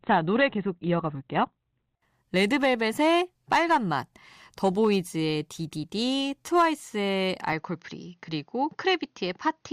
자, 노래 계속 이어가 볼게요. 레드벨벳의 빨간 맛, 더보이즈의 DDD, 트와이스의 알콜프리, 그리고 크래비티의